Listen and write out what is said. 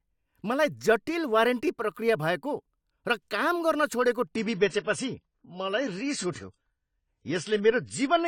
मलाई जटिल वारेन्टी प्रक्रिया भएको र काम गर्न छाडेको टिभी बेचेपछि मलाई रिस उठ्यो, यसले मेरो जीवन